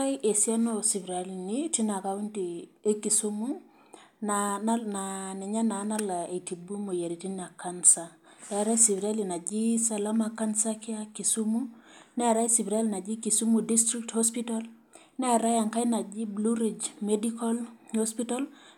esuana oosipitalini teina kaunti e Kisumu naa ninye naa nalo aitibu imoyiaritin e kansa. Keetae sipitali naji Salama kansa care Kisumu. Neetai sipitali naji kisuma District Hospital neetae enkae naji Nurich Medical Hospital.